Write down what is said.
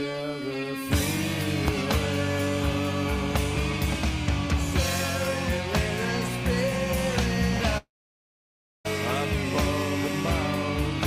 share the thing?